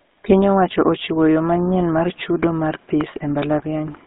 Piny owacho ochiwo yoo manyien mar chudo mar pis e mbalariany